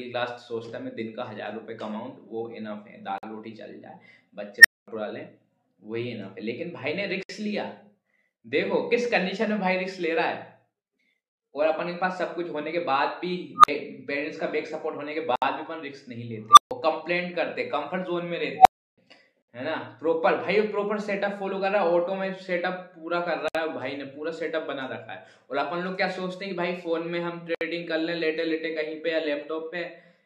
class सोचता है मैं दिन का हज़ार रुपये कमाऊँ वो इनफ है दाल रोटी चल जाए बच्चे पुरा लें वही इनफ है लेकिन भाई ने रिक्स लिया देखो किस कंडीशन में भाई रिक्स ले रहा है और अपन के पास सब कुछ होने के बाद भी पेरेंट्स का बैक सपोर्ट होने के बाद भी अपन रिस्क नहीं लेते वो कंप्लेंट करते हैं कंफर्ट जोन में रहते है ना प्रॉपर भाई प्रॉपर सेटअप फॉलो कर रहा है ऑटो में सेटअप पूरा कर रहा है भाई ने पूरा सेटअप बना रखा है और अपन लोग क्या सोचते हैं कि भाई फोन में हम ट्रेडिंग कर लें लेटे लेटे कहीं पे या लैपटॉप पे